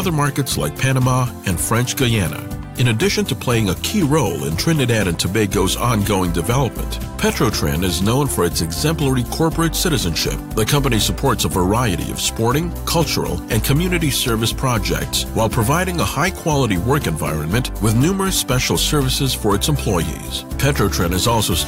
other markets like Panama and French Guiana. In addition to playing a key role in Trinidad and Tobago's ongoing development, Petrotrin is known for its exemplary corporate citizenship. The company supports a variety of sporting, cultural, and community service projects while providing a high-quality work environment with numerous special services for its employees. Petrotrin is also